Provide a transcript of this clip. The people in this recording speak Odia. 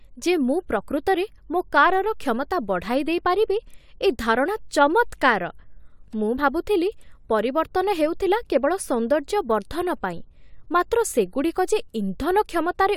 ଯେ ମୁଁ ପ୍ରକୃତରେ ମୋ କାରର କ୍ଷମତା ବଢ଼ାଇଦେଇ ପାରିବି, ଏ ଧାରଣା ଚମତ୍କାର। ମୁଁ ଭାବୁଥିଲି ପରିବର୍ତ୍ତନ ହେଉଥିଲା କେବଳ ସୌନ୍ଦର୍ଯ୍ୟ ବର୍ଦ୍ଧନ ପାଇଁ, ମାତ୍ର ସେଗୁଡ଼ିକ ଯେ ଇନ୍ଧନ କ୍ଷମତାରେ